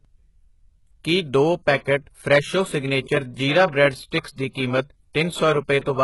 ਕੀ ਦੋ packet Fresho signature jeera bread sticks ਦੀ ਕੀਮਤ ਤਿੰਨ ਸੌ ਰੁਪਏ ਤੋਂ